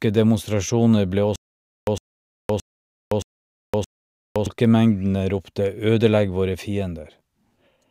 demonstrasjoner ble folkemengdene ropte «ødelegg våre fiender!»